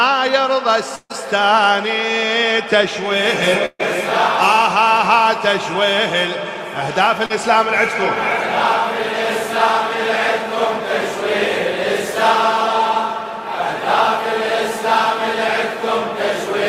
ما يرضى السيستاني تشويه آها آه، ها آه، تشويه أهداف الإسلام العجكم أهداف الإسلام العجكم تشويه الإسلام أهداف الإسلام العجكم تشويه